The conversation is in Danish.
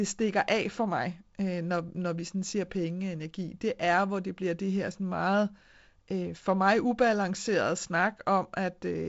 det stikker af for mig, øh, når, når vi sådan siger penge og energi, det er, hvor det bliver det her sådan meget øh, for mig ubalanceret snak om, at øh,